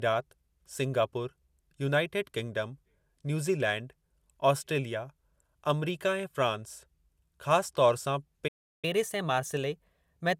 Singapore, United Kingdom, New Zealand, Australia, अमरीका ऐं France (ख़ासि तौरु सां पेरिस ऐं मार्सिले) में